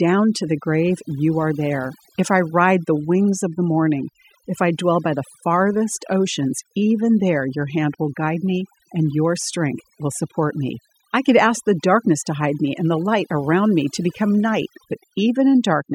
down to the grave, you are there. If I ride the wings of the morning, if I dwell by the farthest oceans, even there your hand will guide me and your strength will support me. I could ask the darkness to hide me and the light around me to become night, but even in darkness,